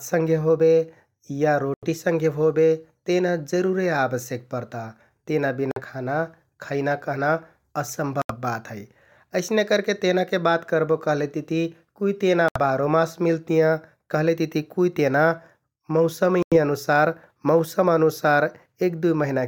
संघे होबे या रोटि संघे होबे तेना जरुरे आवश्यक परता । तेना बिना खाना खैना कहना असम्भब बात है । अइसने करके तेनाके बात करबो कहलेतिति कुइ तेना बारोबास मिलतियाँ । कहलेतिति कुइ तेना मौसमि अनुसार-मौसम अनुसार एक, दुइ महिना